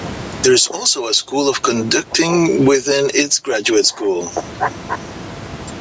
There is also a School of Conducting within its Graduate School.